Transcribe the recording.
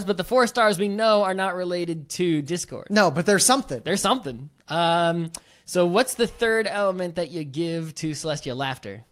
but the four stars we know are not related to Discord. No, but there's something. There's something. Um. So what's the third element that you give to Celestia? laughter?